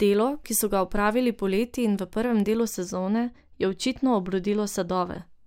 Delo, ki so ga opravili poleti in v prvem delu sezone, je očitno obrodilo sadove.